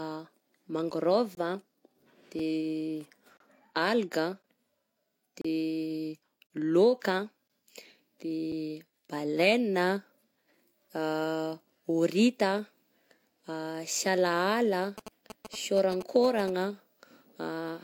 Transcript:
mangrôvy a, de alga, de lôka a, de baleina a, hôrita, salahala, sôrakôrana,